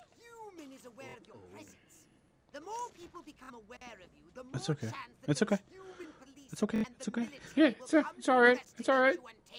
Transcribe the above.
human is aware of your presence. The more people become aware of you, the more That's okay. That's okay. It's okay. It's okay. Yeah, it's, it's all right. It's all right.